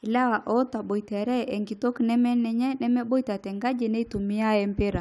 ilewa ootaboitare enkitok nemenenye nemeboita tenkaji neitumia empira